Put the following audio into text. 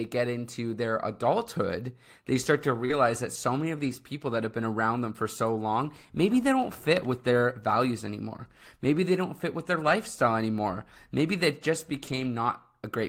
get into their adulthood they start to realize that so many of these people that have been around them for so long maybe they don't fit with their values anymore maybe they don't fit with their lifestyle anymore maybe they just became not a great